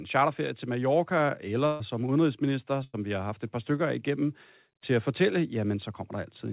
en charterferie til Mallorca, eller som udenrigsminister, som vi har haft et par stykker igennem, til at fortælle, jamen så kommer der altid